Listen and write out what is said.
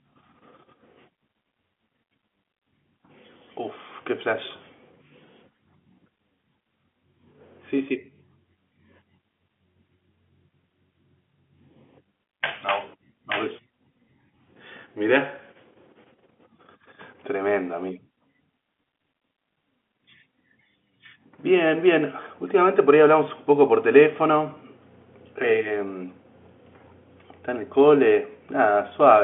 Uf, qué flash. Sí, sí. No, no ves. Mirá, tremendo, amigo. Bien, bien. Últimamente por ahí hablamos un poco por teléfono. Eh, está en el cole. Nada, suave,